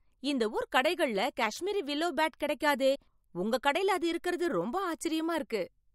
இந்த ஊர் கடைகள்ல காஷ்மீரி வில்லோ பேட் கிடைக்காதே. உங்க கடையில அது இருக்கிறது ரொம்ப ஆச்சரியமா இருக்கு.